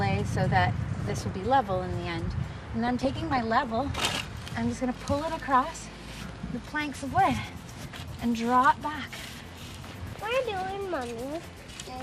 lay so that this will be level in the end. And I'm taking my level, I'm just gonna pull it across the planks of wood and draw it back. What are you doing, Mommy?